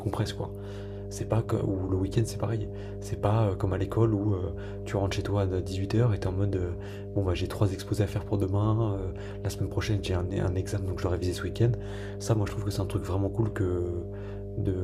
décompresses, quoi. C'est pas que. Ou le week-end, c'est pareil. C'est pas euh, comme à l'école où euh, tu rentres chez toi à 18h et t'es en mode euh, bon, bah j'ai trois exposés à faire pour demain, euh, la semaine prochaine j'ai un, un examen donc je dois réviser ce week-end. Ça, moi, je trouve que c'est un truc vraiment cool que de,